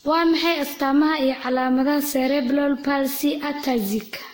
Waa maxay astamaha iyo calamadaha Cerebral palsy ataxic?